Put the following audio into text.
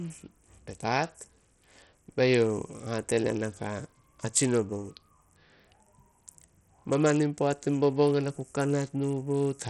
Petats, be youh hate nena ka hatsin yo bout. Maman in poat tin bobong ai na ku kanat meo bout,